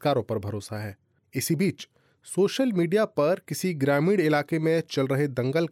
पर भरोसा है इसी बीच सोशल मीडिया पर किसी ग्रामीण इलाके में चल रहे दंगल